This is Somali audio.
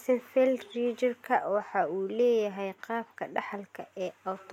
Axenfeld Riegerka waxa uu leeyahay qaabka dhaxalka ee